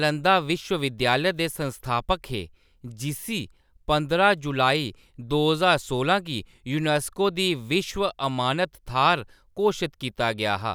नालंदा विश्व-विद्यालय दे संस्थापक हे, जिसी पंदरां जुलाई दो ज्हार सोलां गी यूनेस्को दी विश्व अमानत थाह्‌‌‌र घोशत कीता गेआ हा।